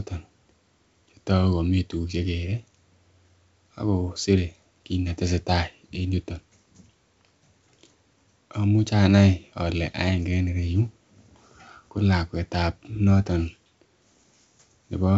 choton chetoku komii tukuk chekere ako sire kit netesetai en yuton, omuche anai ole aenge en ireyuu ko lakwetab noton nebo